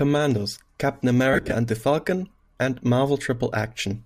Commandos", "Captain America and the Falcon", and "Marvel Triple Action".